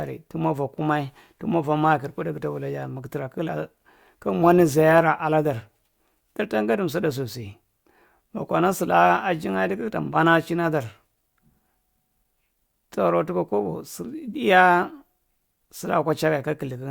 aray tumuva’ kuma tuma eva maakir kuda girta wulaja’a muk tra kigla kig mwa lan ziyaara ala dar dar ta gadi sutda sosai mokona sulaa aji’ngae di kug’ta bana’china dar toro tuka kobo sur iyaa sura’kwa chagae kug kulli kug